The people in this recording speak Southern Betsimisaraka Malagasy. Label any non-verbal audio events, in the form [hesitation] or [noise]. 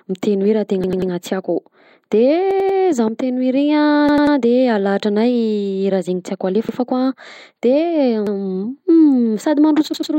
miteno hira tena tiàko de zaho miteno hira iny a de alahitranahy hira zegny tiàko alefako a de [hesitation] sady mandrosirosy